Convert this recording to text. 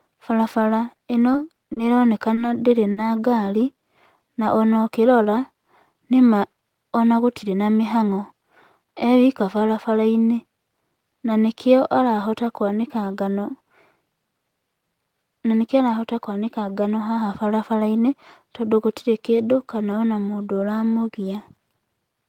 Barabara ĩno nĩ ĩronekana ndĩrĩ na ngari na ona ũkĩrora, nĩ ma ona gũtirĩ na mĩhang'o. E wika barabara-inĩ na nĩkĩo arahota kwanĩka ngano, na nĩkĩo arahota kwanĩka ngano haha barabara-inĩ tondũ gũtirĩ kĩndũ kana ona mũndũ ũramũgia.